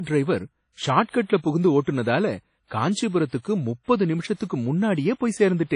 driver short கட்ல புகுந்து ஓட்டுனதால காஞ்சிபுரத்துக்கு முப்பது நிமிஷத்துக்கு முன்னாடியே போய் சேர்ந்துட்டேன்